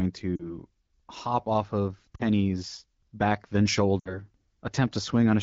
to hop off of Penny's back, then shoulder, attempt to swing on a